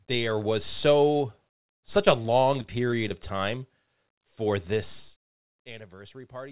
there was so such a long period of time for this anniversary party,